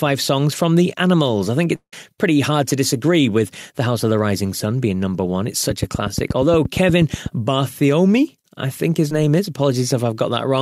five songs from The Animals. I think pretty hard to disagree with The House of the Rising Sun being number one. It's such a classic. Although Kevin Bartholomew, I think his name is, apologies if I've got that wrong,